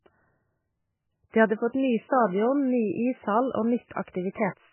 De hadde fått ny stadion, ny ishall og nytt aktivitets-senter.